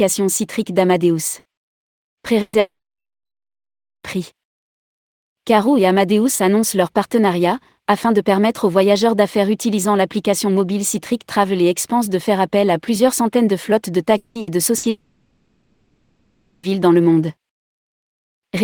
Citric d'Amadeus. Pré-réserver prix. Carou et Amadeus annoncent leur partenariat afin de permettre aux voyageurs d'affaires utilisant l'application mobile Citric Travel et Expense de faire appel à plusieurs centaines de flottes de taxis et de sociétés villes dans le monde.